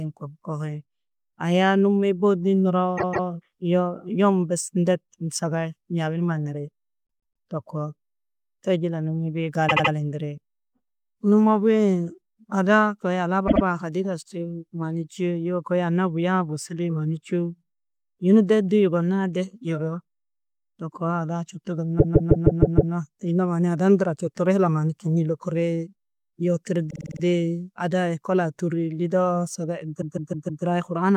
yôm kor kohiĩ. Aya numi-ĩ bui-ĩ du niroo yoo yum bes nded saga yaabi numa niri to koo tê jiladu numi-ĩ bui-ĩ gali ndiri. Numo bui-ĩ ada-ã kôi alaabaa hadîka mannu čî yo kôi anna buya-ã bosidi mannu čûo, yunu de du yugonnãá de yugó. To koo ada-ã četu gunna, tunda mannu ada ndurã četu rîhila mannu kînnii lukuri, yoo tiridi ada-ã êkol-ã tûrri lidoo saga girai kuran-ã